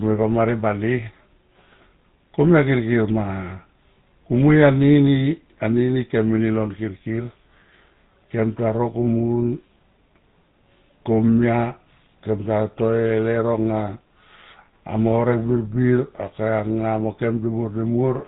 me vamar e bale komia kirkir ma ku mui anini, anini kem eni lon kirkir kem ta ro komun komia kem ta to e leuro nga amo horek birbir okay ang mokem demuor, demuor